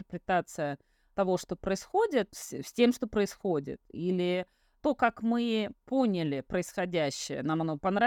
интерпретация того, что происходит, с, с тем, что происходит. Или то, как мы поняли происходящее, нам оно понравилось,